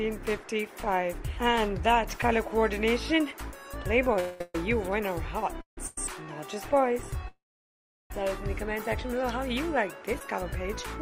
1955. And that color coordination? Playboy, you win our hearts, not just boys. Tell us in the comment section below how you like this cover page